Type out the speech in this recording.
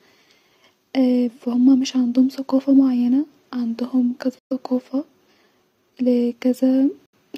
فا-هما مش عندهم ثقافه معينه عندهم كذا ثقافه-ال كذا-طائفه